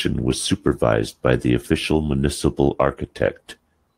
was supervised by the official municipal architect,